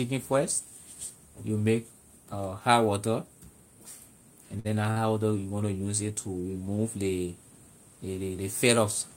chicken first you make hot water and then la water you gonna use it to remove ley ley ley feathers